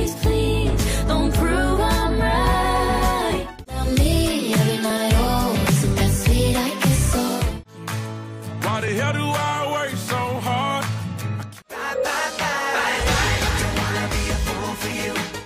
Why the hell do I work so hard? Bye, bye, bye. Don't wanna be a fool for you.